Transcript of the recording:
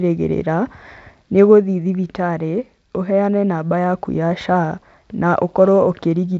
ũtakwĩrĩgĩrĩra, nĩ ũgũthie thibitarĩ, ũheane namba yaku ya SHA na ũkorwo ũkĩrigitwo